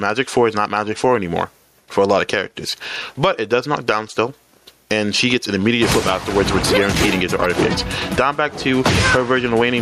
magic 4 is not magic 4 anymore for a lot of characters but it does knock down still and she gets an immediate flip afterwards which is guaranteed and gets her artifacts down back to her version of waning